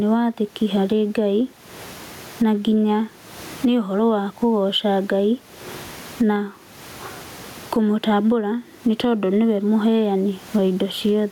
nĩ wathĩki harĩ Ngai, na nginya nĩ ũhoro wa kũgoca Ngai na kũmũtambũra nĩtondũ nĩwe mũheani wa indo ciothe.